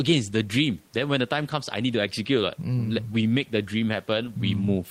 again, it's the dream. Then when the time comes, I need to execute. Like, mm. We make the dream happen. We mm. move